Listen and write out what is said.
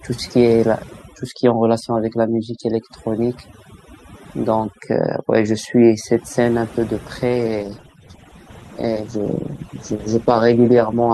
tout ce qui est la- tout ce qui est en relation avec la musique électronique. Donc, euh, ouais, je suis cette scène un peu de près et, et je, je, je pars régulièrement